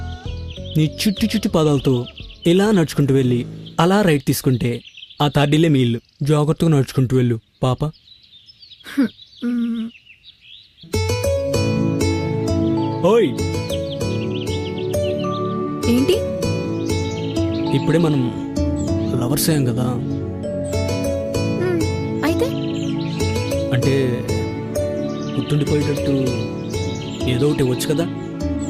నీ చుట్టు చుట్టు పాదాలతో ఇలా నడుచుకుంటూ వెళ్ళి అలా రైట్ తీసుకుంటే ఆ తాడిల్లే మీ ఇల్లు జాగ్రత్తగా నడుచుకుంటూ వెళ్ళు పాప ఓయ్ ఏంటి ఇప్పుడే మనం లవర్స్ అయ్యాం కదా గుర్తుండిపోయేటట్టు ఏదో ఒకటి వచ్చు కదా